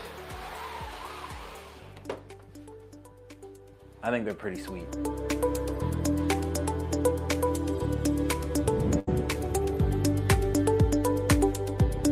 I think they're pretty sweet.